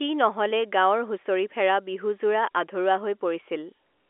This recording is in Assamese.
নহলে গাঁৱৰ হুঁচৰিফেৰা বিহুযোৰা আধৰুৱা হৈ পৰিছিল